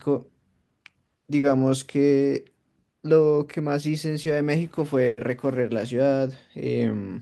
Digamos que lo que más hice en Ciudad de México fue recorrer la ciudad, em,